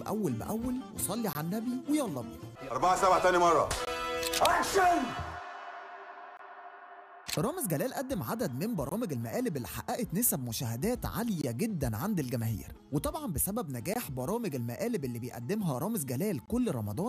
أول بأول وصلي على النبي ويلا بينا 4 7 تاني مرة أكشن رامز جلال قدم عدد من برامج المقالب اللي حققت نسب مشاهدات عالية جدا عند الجماهير وطبعا بسبب نجاح برامج المقالب اللي بيقدمها رامز جلال كل رمضان